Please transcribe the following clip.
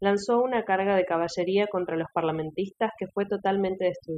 lanzó una carga de caballería contra los parlamentaristas que fue totalmente destruida.